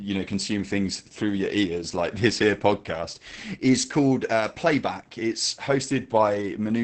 you know consume things through your ears like this here podcast, is called uh, Playback. It's hosted by Manoush